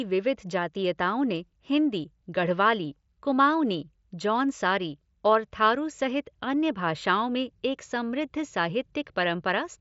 विविध जातीयताओं ने हिंदी, गढ़वाली, कुमाऊनी, जौनसारी और थारू सहित अन्य भाषाओं में एक समृद्ध साहित्यिक परंपरा